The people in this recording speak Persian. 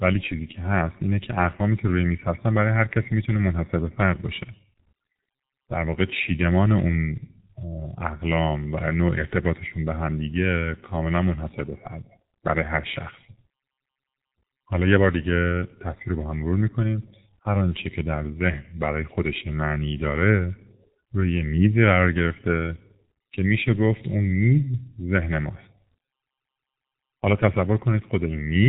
ولی چیزی که هست اینه که اقوامی که روی میز هستن برای هر کسی میتونه منحصر به فرد باشه در واقع چیدمان اون اقلام و نوع ارتباطشون به همدیگه کاملا منحصر به فرده برای هر شخصی حالا یه بار دیگه تصویر رو با هم مرور میکنیم هر آنچه که در ذهن برای خودش معنی داره روی یه میزی قرار گرفته که میشه گفت اون میز ذهن ماست حالا تصور کنید خود این میز